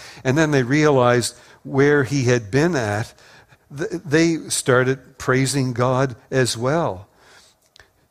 and then they realized where he had been at, they started praising God as well.